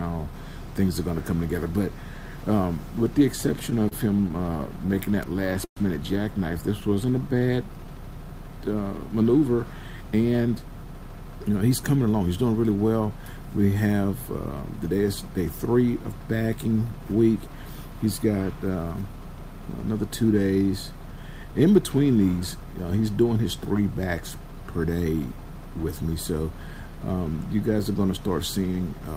how things are going to come together. But um, with the exception of him uh, making that last minute jackknife, this wasn't a bad uh, maneuver. And, you know, he's coming along. He's doing really well. We have uh, the day is day three of backing week. He's got uh, another two days. In between these, uh, he's doing his three backs per day with me. So um, you guys are going to start seeing